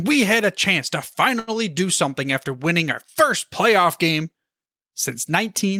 we had a chance to finally do something after winning our first playoff game since 19